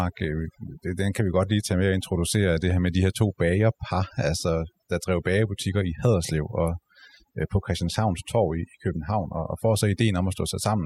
Øh, den kan vi godt lige tage med at introducere, det her med de her to bagerpar, altså der drev bagebutikker i Haderslev og øh, på Christianshavns Torv i, i København, og, og får så ideen om at slå sig sammen